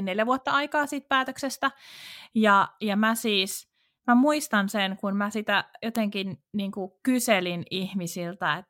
neljä vuotta aikaa siitä päätöksestä. Ja, ja mä siis, mä muistan sen, kun mä sitä jotenkin niin kuin kyselin ihmisiltä,